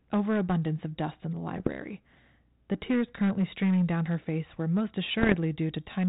overabundance of dust in the library. The tears currently streaming down her face were most assuredly due to tiny